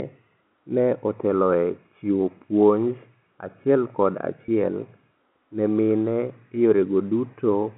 ne otelo e chiwo puonj achiel kod achiel ne mine yorego duto